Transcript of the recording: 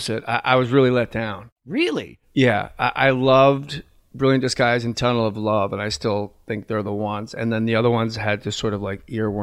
I, I was really let down. Really? Yeah. I, I loved Brilliant Disguise and Tunnel of Love, and I still think they're the ones. And then the other ones had to sort of like earworm